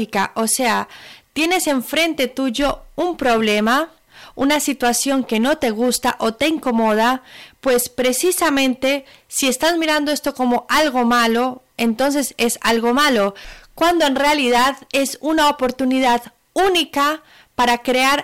lógica, o sea, tienes enfrente tuyo un problema una situación que no te gusta o te incomoda, pues precisamente si estás mirando esto como algo malo, entonces es algo malo, cuando en realidad es una oportunidad única para crear